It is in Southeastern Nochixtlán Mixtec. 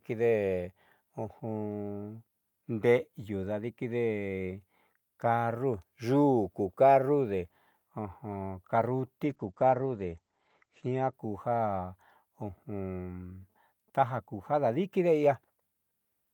daadiikide nde'eyu daadiikide carru yu'u kucarrude karruti ku carrude jiaa ku ja taja daddi'ide i'ia.